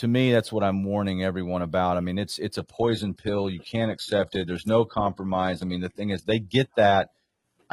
to me, that's what I'm warning everyone about. I mean, it's it's a poison pill. You can't accept it. There's no compromise. I mean, the thing is, they get that.